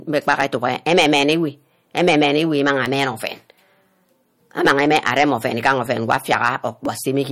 mme bah edunk emeh min-ewe, eme-min ewe inagha amen oven, amaghimeh areme oven igaha oven wor afiaha orkpo aseme ke